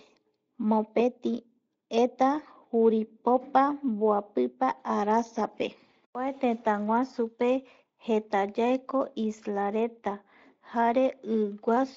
mopeti eta juripopa mboapipa arasape kua tëtäguasupe jeta yaeko islareta jare iguasu